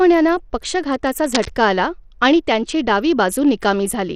यांना पक्षघाताचा झटका आला आणि त्यांची डावी बाजू निकामी झाली.